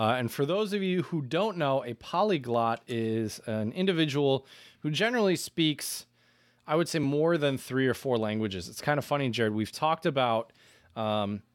Uh, and for those of you who don't know, a polyglot is an individual who generally speaks, I would say, more than three or four languages. It's kind of funny, Jared. We've talked about um,